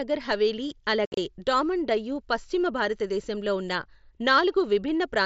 నగర్ హవేలీ, అలాగే డామన్ డయ్యు పశ్చిమ భారతదేశంలో ఉన్న నాలుగు విభిన్న